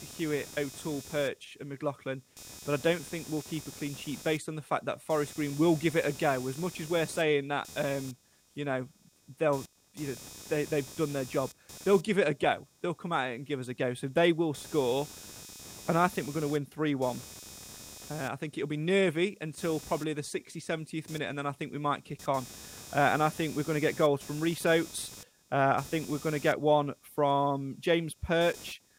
Hewitt, O'Toole, Perch, and McLaughlin. But I don't think we'll keep a clean sheet based on the fact that Forest Green will give it a go. As much as we're saying that, um, you know, they'll, you know, they, they've done their job. They'll give it a go. They'll come at it and give us a go. So they will score. And I think we're going to win 3 1. Uh, I think it'll be nervy until probably the 60, 70th minute, and then I think we might kick on. Uh, and I think we're going to get goals from Rhys Oates. Uh, I think we're going to get one from James Perch.